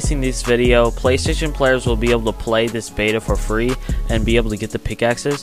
releasing this video, PlayStation players will be able to play this beta for free and be able to get the pickaxes,